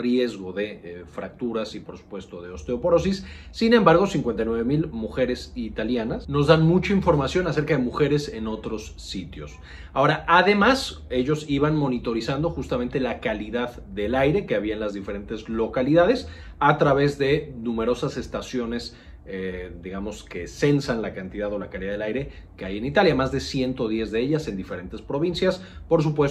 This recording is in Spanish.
riesgo de eh, fracturas y por supuesto de osteoporosis. Sin embargo, 59 mil mujeres italianas nos dan mucha información acerca de mujeres en otros sitios. Ahora, además, ellos iban monitorizando justamente la calidad del aire que había en las diferentes localidades a través de numerosas estaciones eh, digamos que censan la cantidad o la calidad del aire que hay en Italia, más de 110 de ellas en diferentes provincias, por supuesto